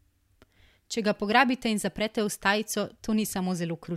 Če ga pograbite in zaprete v stajico, to ni samo zelo